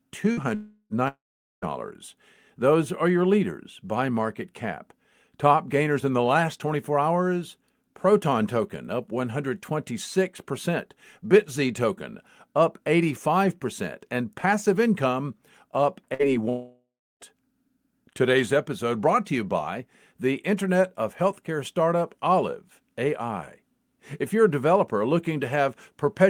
$292. Those are your leaders by market cap. Top gainers in the last 24 hours Proton token up 126%, BitZ token up 85%, and passive income up 81%. Today's episode brought to you by the Internet of Healthcare startup Olive AI. If you're a developer looking to have perpetual